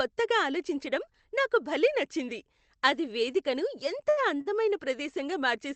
కొత్తగా ఆలోచించటం నాకు భలే నచ్చింది, అది వేదికను ఎంత అందమైన ప్రదేశంగా మార్చేసిందో.